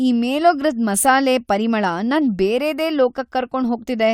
ಈ ಮೇಲೋಗ್ರದ್ ಮಸಾಲೆ ಪರಿಮಳ ನನ್ನ ಬೇರೆದೇ ಲೋಕಕ್ ಕರ್ಕೊಂಡ್ ಹೋಗ್ತಿದೆ.